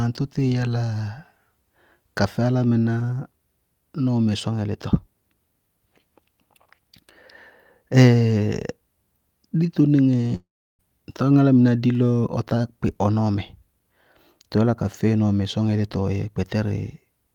aŋtʋ tíí yála ka fɛ álámɩná nɔɔmɛ sɔŋɛ lítɔ? ditonɩŋɛ tɔɔ ñŋ álámɩná dí lɔ ɔ tá kpɩ ɔ nɔɔmɛ, tʋʋ yála ka fɛɩ nɔɔmɛ sɔŋɛ litɔɔ yɛ gbɛtɛrɛ